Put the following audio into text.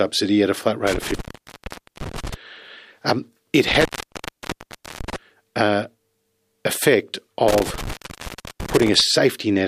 subsidy at a flat rate Um, it uh, effect safety net